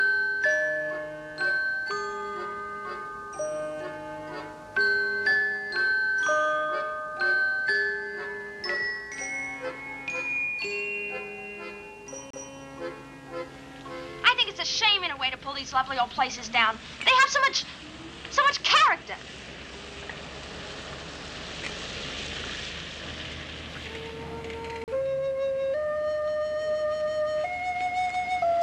I think it's a shame in a way to pull these lovely old places down. They have so much, so much character.